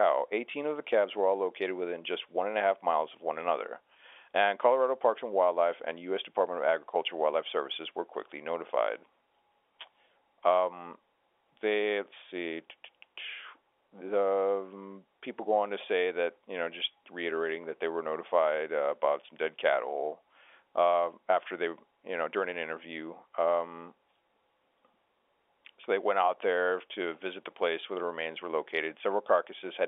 cow. 18 of the calves were all located within just one and a half miles of one another. And Colorado Parks and Wildlife and U.S. Department of Agriculture Wildlife Services were quickly notified. Um, they let's see. The people go on to say that you know, just reiterating that they were notified uh, about some dead cattle uh, after they, you know, during an interview. Um, so they went out there to visit the place where the remains were located. Several carcasses had